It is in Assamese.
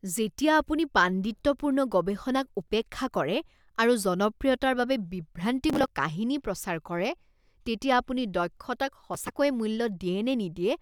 যেতিয়া আপুনি পাণ্ডিত্যপূৰ্ণ গৱেষণাক উপেক্ষা কৰে আৰু জনপ্ৰিয়তাৰ বাবে বিভ্ৰান্তিমূলক কাহিনী প্ৰচাৰ কৰে তেতিয়া আপুনি দক্ষতাক সঁচাকৈয়ে মূল্য দিয়েনে নিদিয়ে